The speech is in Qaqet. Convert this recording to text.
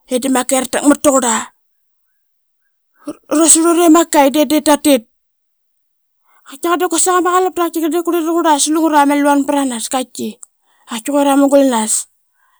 i makai de nani raset bot taqura savarora slura i da makai rakatmat tuqura. Ura slura i makai de dep tatit dap qaitigar quasik ama qalapta qaitiqar de qurera ruqura slungara ama luan branas qaitiki, qaitiki que ramugalnas